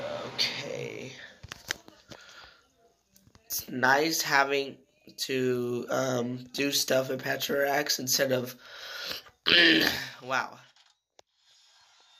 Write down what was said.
okay. It's nice having to um, do stuff in Patchwork instead of. wow.